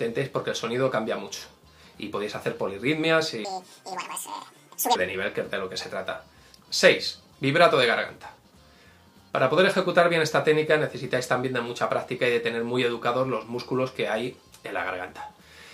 intentéis porque el sonido cambia mucho. Y podéis hacer polirritmias y, bueno, pues eh, subir de nivel, que es de lo que se trata. 6. Vibrato de garganta. Para poder ejecutar bien esta técnica necesitáis también de mucha práctica y de tener muy educados los músculos que hay en la garganta.